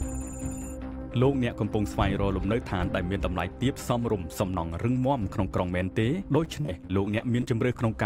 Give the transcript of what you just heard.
លោកអ្នកកំពុងស្វែងរកលំនៅឋានដែលមានតម្លៃទាបសមរម្យសំណង់រឹងមាំក្នុងក្រុងមែនទេដូច្នេះលោកអ្នកមានជំរឿនក្នុងក